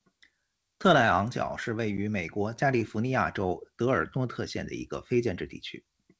特赖昂角是位于美国加利福尼亚州德尔诺特县的一个非建制地区。